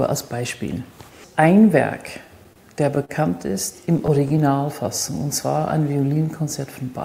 als Beispiel. Ein Werk, der bekannt ist im Originalfassung, und zwar ein Violinkonzert von